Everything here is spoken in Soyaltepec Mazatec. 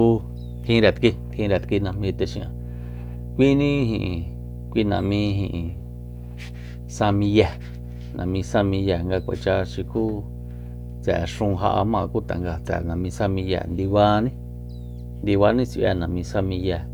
tjinre tki- tjinre tki najmi xi te xin'a kuini ijin kui namí ijin sa miye nami sa miye nga kuacha xuku tse'e xúun ja'ama ku tanga tse'e namí sa miye ndibaní-ndibani s'ui'e nami sa miye